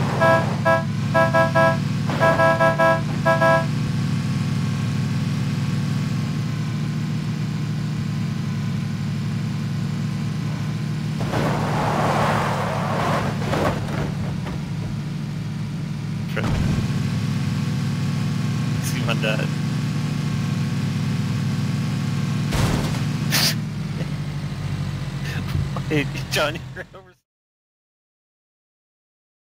See my dad. Hey, John, you ran over somebody.